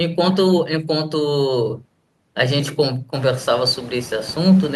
enquanto, enquanto a gente con- conversava sobre esse assunto,